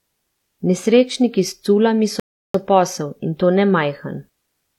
Nesrečniki s culami so posel, in to ne majhen.